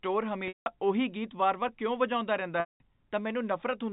store ਹਮੇਸ਼ਾ ਉਹੀ ਗੀਤ ਵਾਰ ਵਾਰ ਕਿਉਂ ਵਜਾਉਂਦਾ ਰਹਿੰਦਾ ਤਾਂ ਮੈਨੂੰ ਨਫ਼ਰਤ ਹੁੰਦੀ